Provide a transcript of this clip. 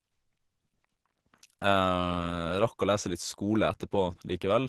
Jeg rakk å lese litt skole etterpå likevel.